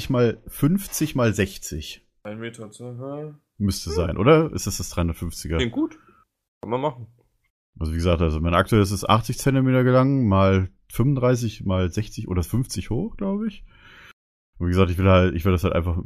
mal 50 mal 60. 1 Meter, zwei. Müsste hm. sein, oder? Ist das das 350er? Klingt gut. Kann man machen. Also wie gesagt, also mein aktuelles ist 80 Zentimeter lang, mal 35 mal 60 oder 50 hoch, glaube ich. Und wie gesagt, ich will halt, ich will das halt einfach